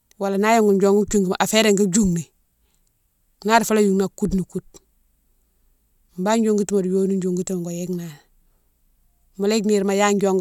wala na yongouni diongou diougouma afé régui djoumni, na di foula youm ni akoude ni koude, bane diongoutouma di yoni diongoutouma go yike nani. Mola yike nirema ya diongouma